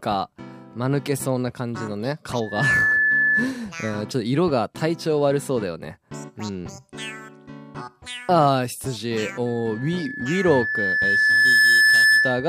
か間抜けそうな感じのね顔がえ ちょっと色が体調悪そうだよねうんああ羊おウィウィローくん、えー、羊チャプター